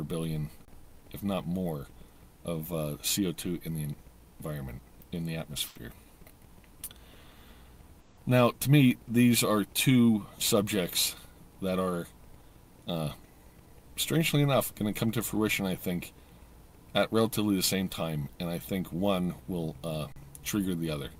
billion, if not more, of uh, CO2 in the environment in the atmosphere. Now, to me, these are two subjects that are, uh, strangely enough, going to come to fruition. I think at relatively the same time, and I think one will uh, trigger the other.